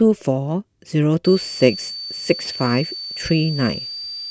two four zero two six six five three nine